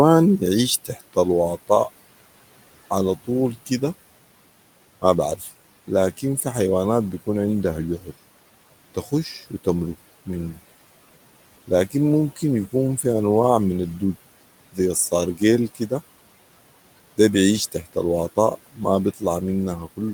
بيعيش تحت الواطه علي طول كده ده ما بعرفو لكن في حيوانات بيكون عندها جحر تخش وتمرق منه لكن ممكن يكون في انواع من الدود ذي الصارقيل كده ده بيعيش تحت الواطه ما بيطلع منها كلو كلو